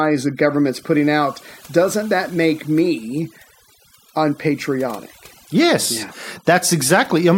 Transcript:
the government's putting out, doesn't that make me unpatriotic? Yes, yeah. that's exactly. I